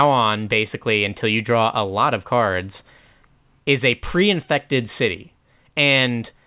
on, basically, until you draw a lot of cards, is a pre infected city. And